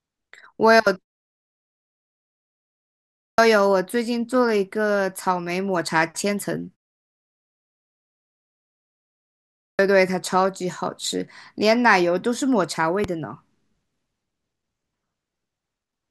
我有有有，我最近做了一个草莓抹茶千层，对对，它超级好吃，连奶油都是抹茶味的呢。